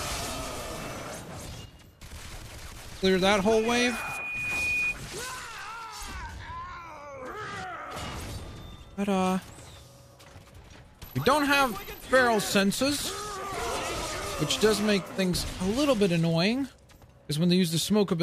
Clear that whole wave. But, uh... We don't have feral senses, Which does make things a little bit annoying. Because when they use the smoke